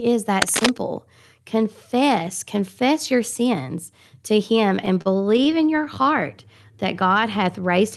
is that simple. Confess, confess your sins to Him and believe in your heart that God hath raised